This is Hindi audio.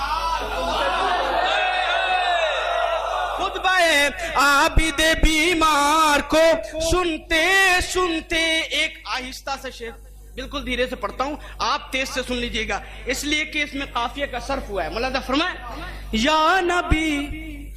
आबिद बीमार को सुनते सुनते एक आहिस्ता से शेर बिल्कुल धीरे से पढ़ता हूँ आप तेज से सुन लीजिएगा इसलिए कि इसमें काफी का सर्फ हुआ है मौलाना फरमाए या नबी